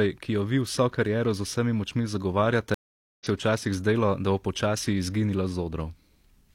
ki jo vi vso kariero z vsemi močmi zagovarjate, se je včasih zdelo, da bo počasi izginila z odrov.